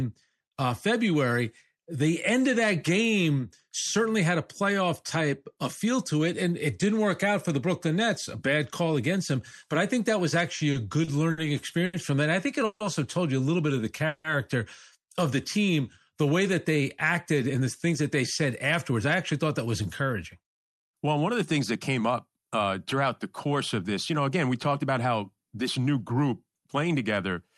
uh, February, the end of that game certainly had a playoff type of feel to it, and it didn't work out for the Brooklyn Nets. A bad call against them, but I think that was actually a good learning experience from that. I think it also told you a little bit of the character of the team, the way that they acted, and the things that they said afterwards. I actually thought that was encouraging. Well, one of the things that came up uh, throughout the course of this, you know, again, we talked about how this new group playing together,